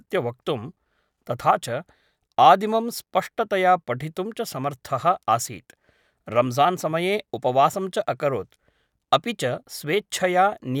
वक्तुम्, तथा च आदिमं स्पष्टतया पठितुं च समर्थः आसीत्, रम्ज़ान्समये उपवासं च अकरोत्, अपि च स्वेच्छया